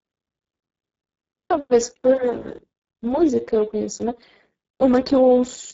Talvez por música eu conheço, né? Uma que eu ouço,